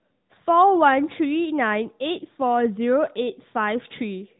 four one three nine eight four zero eight five three